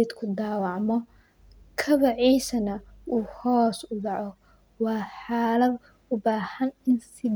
geedku dawacmo kabaciisa neh uu hios udoco waa xalad ubaahan in si